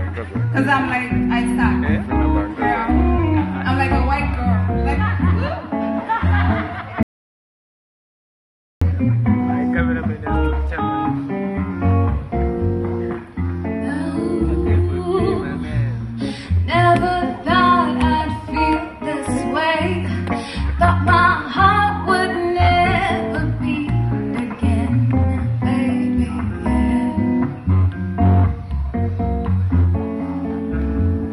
because I'm like I suck. Girl. Eh? I'm like a